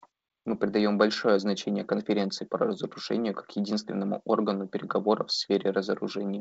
Мы придаем большое значение Конференции по разоружению как единственному органу переговоров в сфере разоружения.